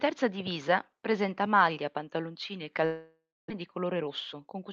terza divisa presenta maglia, pantaloncini e calzettoni di colore rosso con